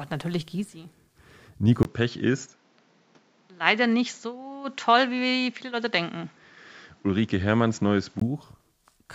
natürlich Gysi. Nico Pech ist leider nicht so toll, wie viele Leute denken. Ulrike Hermanns neues Buch.